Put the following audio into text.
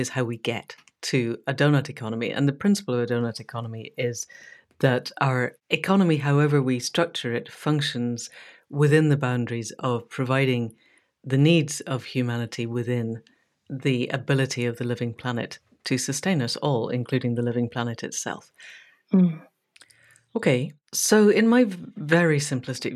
is how we get to a donut economy. And the principle of a donut economy is that our economy, however we structure it, functions within the boundaries of providing the needs of humanity within the ability of the living planet to sustain us all, including the living planet itself. Mm. Okay. So, in my very simplistic